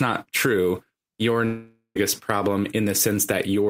not true. You're biggest problem in the sense that you're